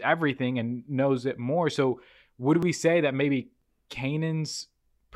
everything and knows it more. So would we say that maybe Kanan's